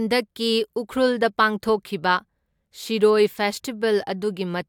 ꯍꯟꯗꯛꯀꯤ ꯎꯈ꯭ꯔꯨꯜꯗ ꯄꯥꯡꯊꯣꯛꯈꯤꯕ ꯁꯤꯔꯣꯢ ꯐꯦꯁꯇꯤꯚꯦꯜ ꯑꯗꯨꯒꯤ